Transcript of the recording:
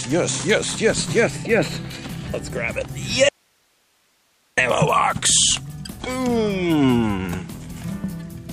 yes, yes, yes, yes, yes. Let's grab it. Yanks! ammo box! Boom!